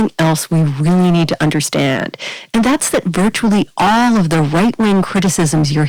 else we really need to understand, and that's that virtually all of the right wing criticisms you're